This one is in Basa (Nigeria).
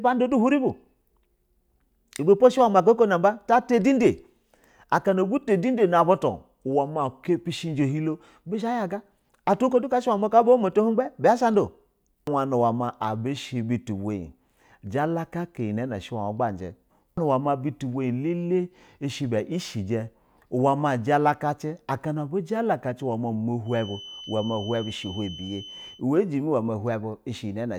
ba da du uhuri bu, ibe po ina ike b aba ba ta diela a akana abuto idida na butu ma kapishiji a hilo bizha yaga atwa oko du ka unaba bato ughe bizha shiɛ a ado uwɛ ma abu she butu bayi jalakaka iyi na ma jin butu byi ba elele she ba ɛshija uwe ma jalakaki akana abu jalaka kin umo henbu uwe ma uhin bu shɛ uhe ubiye a jimi ma uhen bu shin iyina